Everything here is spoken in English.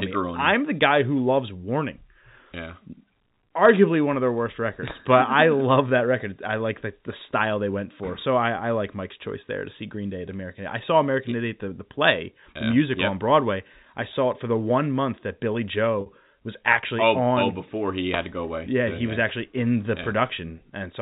it me. Grown. I'm the guy who loves Warning. Yeah arguably one of their worst records, but I love that record. I like the, the style they went for. So I, I like Mike's choice there to see Green Day at American. I saw American Idiot the the play, the uh, musical yep. on Broadway. I saw it for the one month that Billy Joe was actually oh, on. Oh, before he had to go away. Yeah, he yeah. was actually in the yeah. production, and so